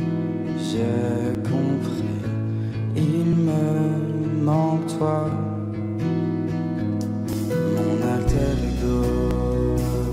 j'ai compris, il me manque toi.